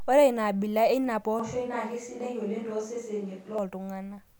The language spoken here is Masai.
Ore ina abila eina pooshoi naa keisidai oleng too seseni loo iltung'ana.